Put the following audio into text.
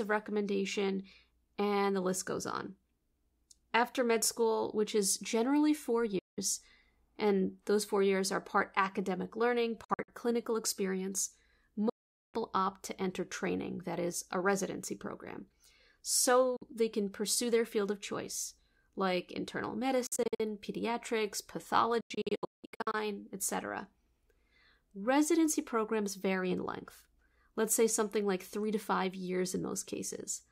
of recommendation, and the list goes on. After med school, which is generally four years, and those four years are part academic learning, part clinical experience, most people opt to enter training, that is, a residency program, so they can pursue their field of choice, like internal medicine, pediatrics, pathology, OB-GYN, etc. Residency programs vary in length. Let's say something like three to five years in most cases.